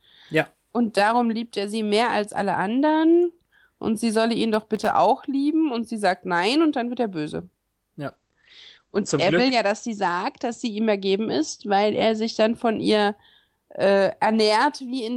Ja. Und darum liebt er sie mehr als alle anderen. Und sie solle ihn doch bitte auch lieben. Und sie sagt nein und dann wird er böse. Ja. Und Zum er Glück. will ja, dass sie sagt, dass sie ihm ergeben ist, weil er sich dann von ihr äh, ernährt, wie in